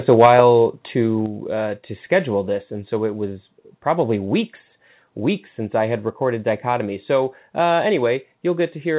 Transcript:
us a while to uh, to schedule this, and so it was probably weeks weeks since I had recorded dichotomy. So uh, anyway, you'll get to hear